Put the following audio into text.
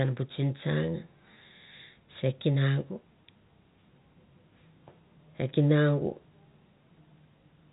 an bu tsingtsang, se kinaungu, e kinangu